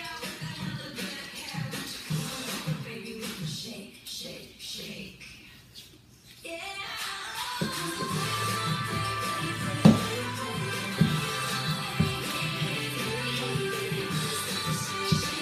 Thank you.